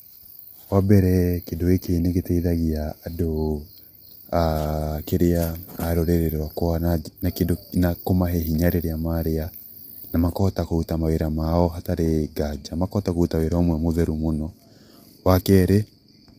Wa mbere kĩndũ gĩkĩ nĩ gĩteithagia andũ a kĩrĩa, a rũrĩrĩ rwakwa na kũmahe hinya rĩrĩa marĩa, na makahota kũruta mawĩra mao hatarĩ ngaja, makahota kũruta wĩra ũmwe mũtheru mũno. Wa kerĩ,